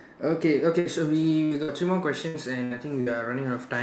okay okay so we we got two more questions and I think we are running out of time